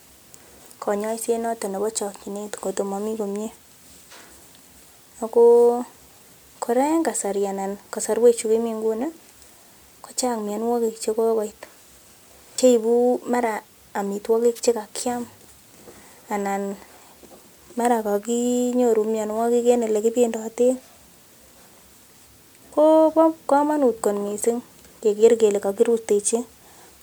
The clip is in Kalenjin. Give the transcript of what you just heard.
konyoiset noton nebo chokyinet kotko momii komie ako kora en kasari anan kosorwek chu kimii nguni ko chang mionwogik chekokoit cheibu mara amitwogik chekakiam anan mara kakinyoru mionwogik en elekokibendoten kobo komonut kot missing keker kele kokirutechi